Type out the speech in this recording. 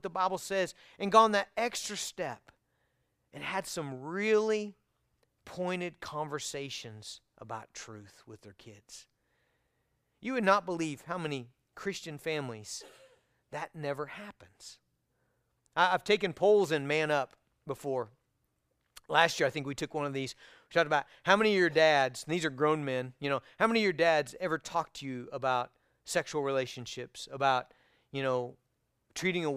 the Bible says and gone that extra step and had some really pointed conversations about truth with their kids. You would not believe how many Christian families that never happens. I've taken polls in Man Up before. Last year, I think we took one of these. We talked about how many of your dads, these are grown men, you know, how many of your dads ever talked to you about sexual relationships, about, you know, treating a